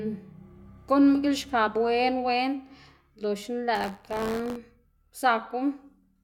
guꞌnnma gilxkab wen wen loxna lëꞌkga zaku.